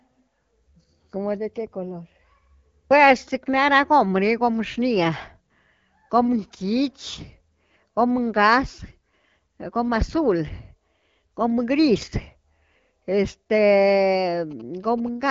¿Cómo de que color? Wrest knaragomri gom xṉia, komenkich, gomen gasj, gom ansul, gom gris, este gom